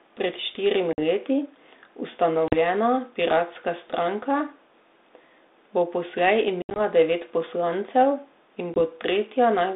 Pred štirimi leti ustanovljena Piratska stranka bo poslej imela devet poslancev in bo tretja